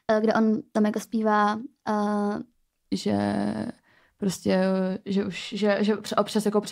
kde on tam jako zpívá, uh, že prostě, eh, že už, že, že občas jako